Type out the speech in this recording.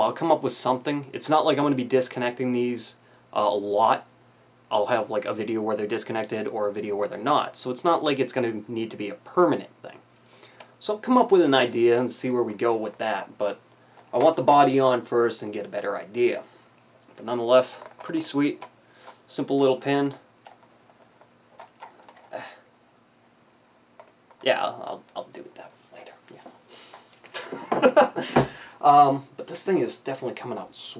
I'll come up with something. It's not like I'm going to be disconnecting these uh, a lot. I'll have like a video where they're disconnected or a video where they're not. So it's not like it's going to need to be a permanent thing. So I'll come up with an idea and see where we go with that, but I want the body on first and get a better idea. But nonetheless, pretty sweet. Simple little pin. Yeah, I'll, I'll do that later. Yeah. um, but this thing is definitely coming out